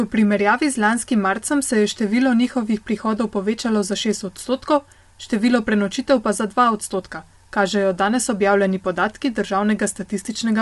primerjavi z lanskim marcem se je število njihovih prihodov povečalo za šest odstotkov, število prenočitev pa za dva odstotka, kažejo danes objavljeni podatki državnega statističnega